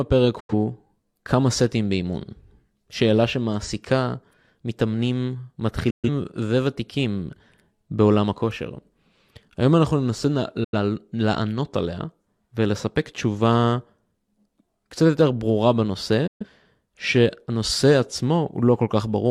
הפרק הוא כמה סטים באימון. שאלה שמעסיקה מתאמנים מתחילים וותיקים בעולם הכושר. היום אנחנו ננסה לה, לה, לענות עליה ולספק תשובה קצת יותר ברורה בנושא, שהנושא עצמו הוא לא כל כך ברור.